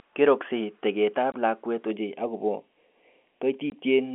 Keroksei teket ab lakwet ochei akobo kaititiet